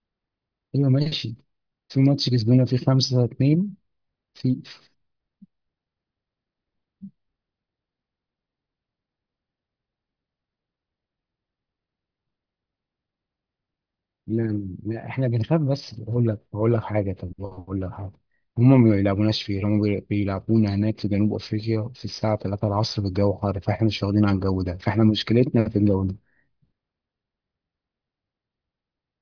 ايوه ماشي في ماتش كسبونا فيه خمسة اتنين في لا لا احنا بنخاف بس بقول لك بقول لك حاجه طب بقول لك حاجه هم ما بيلعبوناش فيه هم بي- بيلعبونا هناك في جنوب افريقيا في الساعه 3 العصر في الجو حار فاحنا مش واخدين على الجو ده فاحنا مشكلتنا في الجو ده